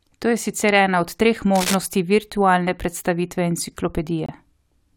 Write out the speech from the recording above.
To je sicer ena od treh možnosti virtualne predstavitve enciklopedije.